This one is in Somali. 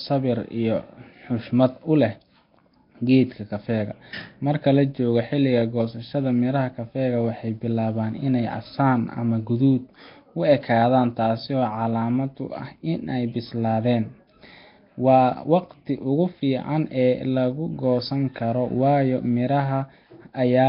sabir, iyo xushmad u leh geedka kafeega. Marka la joogo xilliga goosashada, miraha kafeega waxay bilaabaan inay casaan ama guduud u ekaadaan, taas oo calaamad u ah inay bislaadeen. Waa waqtiga ugu fiican ee la goosan karo, waayo mirahaas ayaa